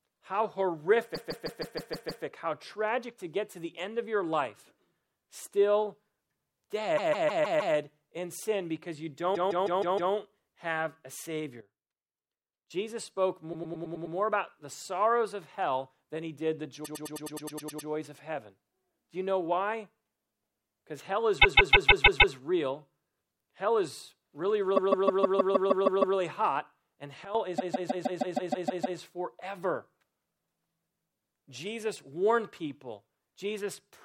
How horrific, how tragic to get to the end of your life still dead in sin because you don't have a Savior. Jesus spoke more about the sorrows of hell than he did the joys of heaven. Do you know why? because hell is real, hell is really, really hot, and hell is forever. Jesus warned people, Jesus